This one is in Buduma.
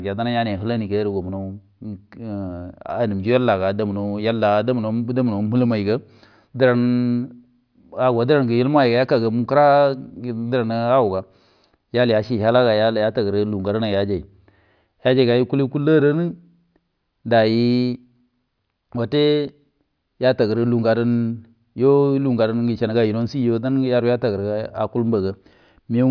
hilaniga damuro anun ge yella ga funu yella dunai hi muhilun moi ga dan awo diren ge ilmu ga yaka gamu kiran ge diran awonga yal yazi hala nga yijero yiji yaji ga wukul wukul adanga dayyi wute atagiri lugu ga dan yo lugu gadan ceniga ironsi yo itagiri ge acal mba ga mago